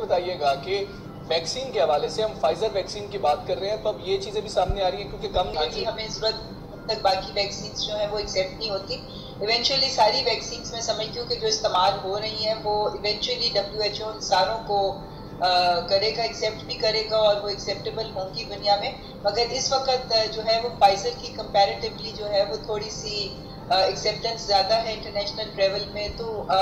بتائیے گا کہ ویکسین کے حوالے سے ہم فائزر ویکسین کی بات کر رہے ہیں تو اب یہ چیزیں بھی سامنے آ رہی ہیں کیونکہ کم جی، جی، ہمیں ضرورت تک باقی ویکسینس جو ہیں وہ ایکسیپٹ نہیں ہوتی ایونچولی ساری ویکسینس میں سمجھتی ہوں کہ جو استعمال ہو رہی ہیں وہ ایونچولی ڈبلیو ایچ او ان ساروں کو کرے گا ایکسیپٹ بھی کرے گا اور وہ ایکسیپٹیبل ہوں گی دنیا میں مگر اس وقت جو ہے وہ فائزر کی کمپیریٹیولی جو ہے وہ تھوڑی سی ایکسیپٹنس زیادہ ہے انٹرنیشنل ٹریول میں تو